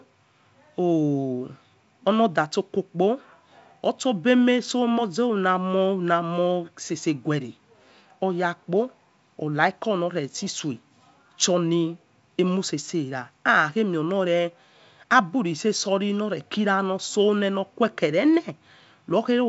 oh!, oloda so kokpo, ebemeso namu namo seseghere oya kpo olike yo nor esue shoni umu itse ra akhage mos kira nosol loqukerele nokhe